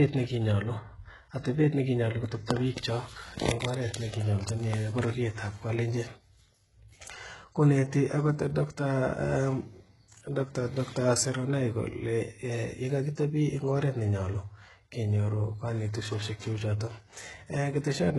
atebet nekinyolu kotepto biik kyok en oret nekinyolchin bororiet ab Kalenjin koneti akot doctor Seronei kole yekakitebii en oret ne nyolu kenyoru konetisosiek cheu choton ketesioni